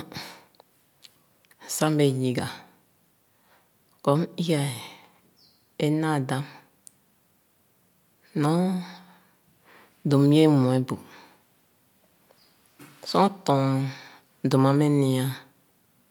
sah mbēē yiga kɔ m’i-a é m’daa dam nɔ dum m’ye mue bu. Sor ā lɔ̄ɔ̄n dum ámeh ma ā,